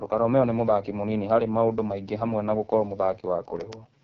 Ruka Romeo nĩ mũthaki mũnini harĩ maũndũ maingĩ hamwe na gũkorwo mũthaki wa kũrĩhwo.